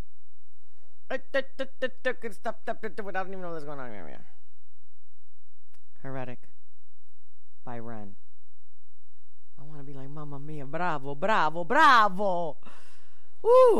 fucking stuff. I don't even know what's going on here. Heretic by Ren. I want to be like, Mamma Mia, bravo, bravo, bravo. Ooh,